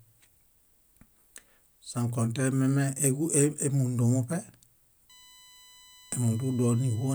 Sãkõte meme é- é- émundu muṗe. Émundu dóniĥuo